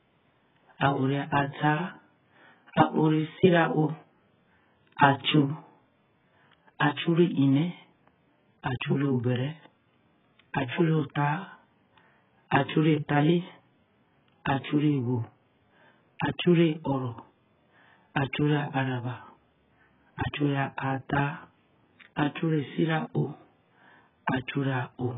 ã- õ rẽe sira o. a- chuu, a- chuu rẽe ene. a- chu ree bere achu ree ttaa a- chu rẽe ttãa lẽe a- chu rẽe ẽ* wo a- chu ree ãa raba, a- chu ree ãa ttãa a- chu rẽe si ra õ. a- chu rẽe a- õ,